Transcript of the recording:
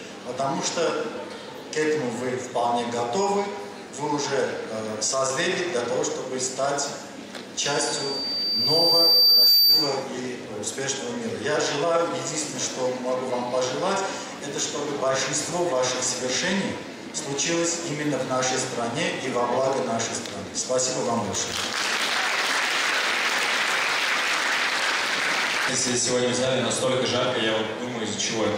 Потому что к этому вы вполне готовы, вы уже э, созрели для того, чтобы стать частью нового, красивого и успешного мира. Я желаю, единственное, что могу вам пожелать – это чтобы большинство ваших совершений случилось именно в нашей стране и во благо нашей страны. Спасибо вам большое. Здесь сегодня в зале настолько жарко, я вот думаю, из-за чего. Это